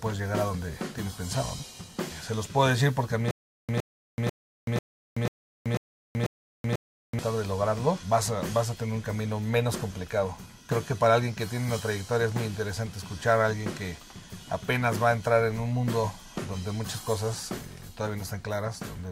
puedes llegar a donde tienes pensado. Se los puedo decir porque a mí tratar de lograrlo, vas a, vas a tener un camino menos complicado. Creo que para alguien que tiene una trayectoria es muy interesante escuchar a alguien que apenas va a entrar en un mundo donde muchas cosas eh, todavía no están claras, donde